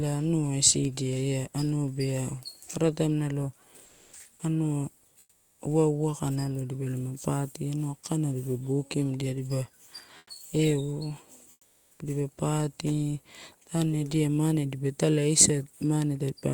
ela anua isidia ia anua beau. Papara taim nalo anua uwauwa ka nalo dipalama party. Anua kakana elipa bukimua dipa party, tanedia mane italai eisa tadipa